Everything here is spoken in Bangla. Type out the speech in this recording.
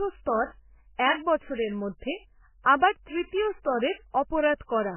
স্তর, এক বছরের মধ্যে, আবার তৃতীয় স্তরের, অপরাধ, করা